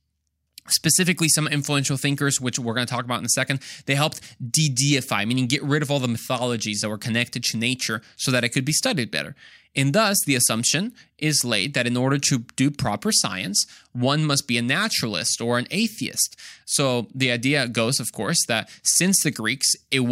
specifically some influential thinkers, which we're going to talk about in a second, they helped de deify, meaning get rid of all the mythologies that were connected to nature so that it could be studied better. And thus, the assumption is laid that in order to do proper science, one must be a naturalist or an atheist. So the idea goes, of course, that since the Greeks, it